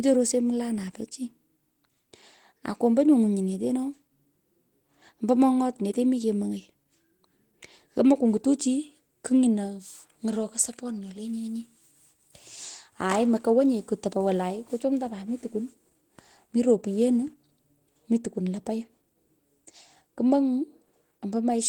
mitenyi rosei mlanai po chi. Aku ombo nyu nywinyinete nou. ombo mony’ot nete mike mong’oy. yomoi kungutu chi kigh nyino ny’oroko sopon nyo le nyenyi. aa moko wa nye kutopo walai kuchumta pat mi tukwan. mi ropyenu. mi tokwun lapayi kumony ombo miasha